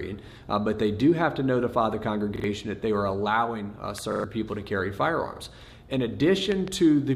uh, but they do have to notify the congregation that they are allowing uh, certain people to carry firearms in addition to the